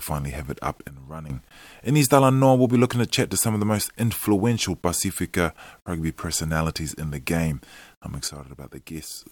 finally have it up and running. In these Noa, we'll be looking to chat to some of the most influential Pacifica rugby personalities in the game. I'm excited about the guests